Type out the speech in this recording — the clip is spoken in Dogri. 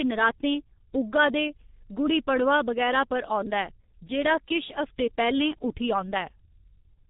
नरातें, उग्गा दे, गुड्डी पड़वाह् बगैरा पर औंदा ऐ, जेह्‌‌ड़ा किश हफ्ते पैह्‌लें उठी औंदा ऐ।